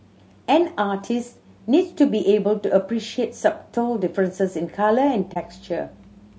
an artist needs to be able to appreciate subtle differences in colour and texture